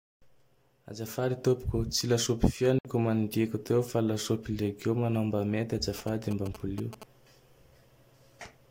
Azafady tompoko. Tsy Lasopy fia nikômandiko teo fa lasopy Legiomy; nao mba mety azafady mba ampolio.